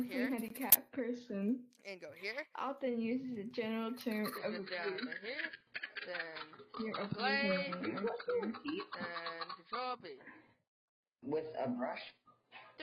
here. handicapped person. And go here. Often uses the general term of a here then play, then control B. With a brush? There